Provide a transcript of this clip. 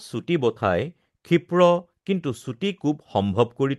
চুটি ব'ঠাই ক্ষিপ্ৰ কিন্তু চুটি কোব সম্ভৱ কৰি